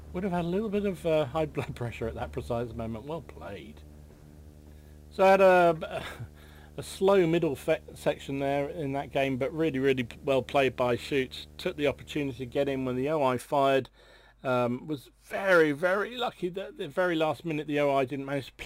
would have had a little bit of uh, high blood pressure at that precise moment. Well played. So I had a a slow middle section there in that game but really really well played by Shoots took the opportunity to get in when the OI fired um, was very very lucky that the very last minute the OI didn't manage to